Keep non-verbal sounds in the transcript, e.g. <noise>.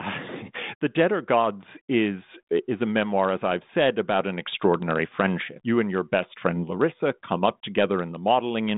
<laughs> the Dead Are Gods is is a memoir, as I've said, about an extraordinary friendship. You and your best friend Larissa come up together in the modeling